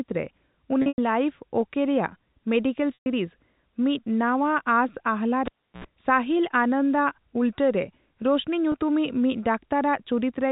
ᱨᱮ, ᱩᱱᱤ Life OK ᱨᱮᱭᱟᱜ ᱢᱮᱰᱤᱠᱮᱞ ᱥᱤᱨᱤᱡᱽ ᱢᱤᱫ ᱱᱟᱶᱟ ᱟᱸᱥᱼᱟᱦᱞᱟ ᱥᱟᱦᱤᱞ ᱟᱱᱚᱱᱫᱚ ᱟᱜ ᱩᱞᱴᱟᱹ ᱨᱮ ᱨᱳᱥᱱᱤ ᱧᱩᱛᱩᱢᱤᱡ ᱢᱤᱫ ᱰᱟᱠᱛᱟᱨᱟᱜ ᱪᱩᱨᱤᱛ ᱨᱮᱭ